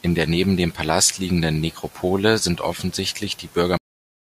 In der neben dem Palast liegenden Nekropole sind offensichtlich die Bürgermeister